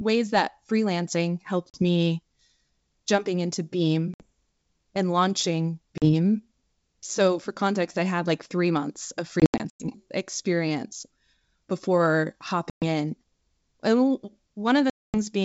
ways that freelancing helped me jumping into Beam and launching Beam. So, for context, I had like three months of freelancing experience before hopping in. And one of the things